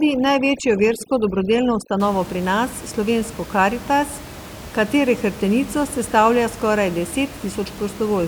največjo versko dobrodelno ustanovo pri nas, Slovensko Karitas, katere hrbtenico sestavlja skoraj deset tisoč prostovoljcev.